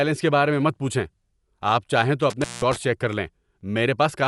Balance کے بارے میں مت پوچھیں۔ آپ چاہیں تو چیک کر لیں۔ میرے پاس کافی